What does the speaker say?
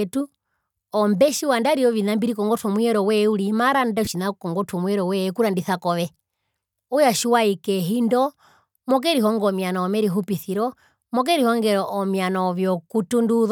retu ombetjiwa nangarire andarire ovina mbiri kongotwe muvero wondjiwo yoye uriri maranda otjina kongotwe omuvero woye eekurandisa kove okutja tjiwai kehindo mokerihonga omiano vyomerihupisiro mokerihonga omiano vio kutunduuza